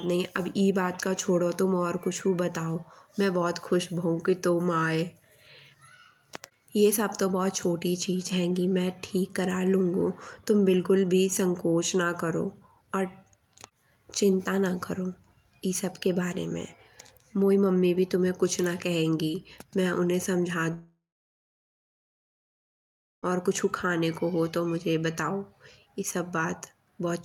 नहीं अब ई बात का छोड़ो तुम और कछु बताओ। मैं भोत खुश भउ कि तुम आए। ई सब तो भोत छोटी चीज हेंगी मैं ठीक कर लुंगो तुम बिलकुल भी संकोच ना करो। और चिंता ना करो ई सब के बारे में। मोयी मम्मी भी तोये कुछ ना कहेंगी मैं उन्हें समझा और कछु खाने को होए तो मुझे बताओ। ई सब बात भोत